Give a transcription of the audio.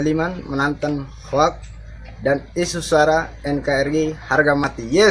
Weliman menantang hoax dan isu suara NKRI harga mati. Yes!